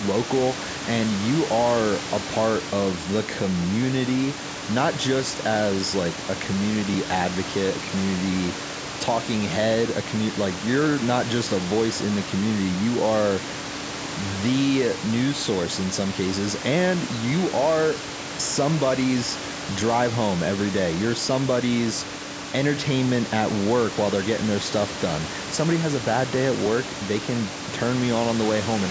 local, and you are a part of the community, not just as like a community advocate, a community talking head, a community like you're not just a voice in the community. You are the news source in some cases, and you are somebody's drive home every day. You're somebody's entertainment at work while they're getting their stuff done. Somebody has a bad day at work, they can turn me on on the way home and